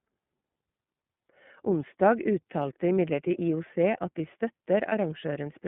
Onsdag uttalte imidlertid IOC at de støtter arrangørens